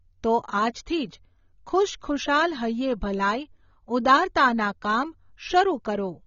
તો આજથી જ ખુશખુશાલ હૈયે ભલાઈ, ઉદારતાનાં કામ શરૂ કરો.